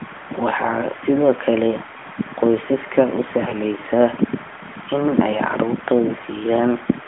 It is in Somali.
Waxaa sidoo kale qoysaska u sahlaysa in ay carruurtooda siiyaan